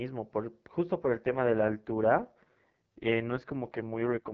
mismo. Por, justo por el tema de la altura, eh, no es como que muy